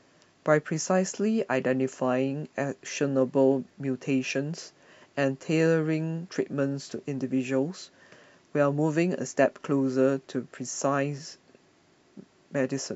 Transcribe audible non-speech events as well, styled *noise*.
by precisely identifying actionable mutations and tailoring treatments to individuals we are moving a step closer to *unintelligible* medicine